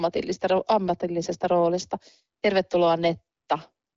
ammatillisesta ammatillisesta roolista. Tervetuloa Netta.